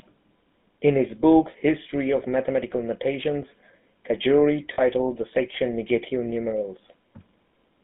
In his book "History of Mathematical Notations", Cajori titled the section "Negative numerals".